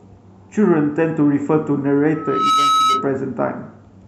children tend to refer to narrated events in the present time